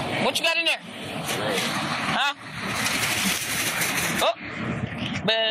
What you got in there? Huh? Oh.